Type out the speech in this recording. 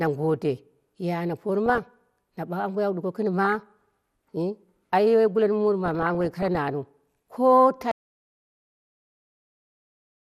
Na ngode yaya ana porma na ɓak amboi au ɗuko gɨnma, nyi ai woi duwa murum ma ma mi woi koro naniu, ai ko ta